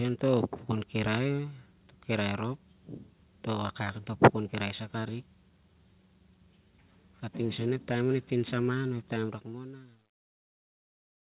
onto pukun kirai rop toh wakak intoh pukun kirai sah karik mah tingsah onep tinsaman o- ah